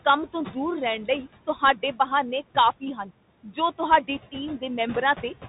ਕੰਮ ਤੋਂ ਦੂਰ ਰਹਿਣ ਲਈ ਤੁਹਾਡੇ ਬਹਾਨੇ ਕਾਫ਼ੀ ਹਨ ਜੋ ਤੁਹਾਡੀ ਟੀਮ ਦੇ ਮੈਂਬਰਾਂ 'ਤੇ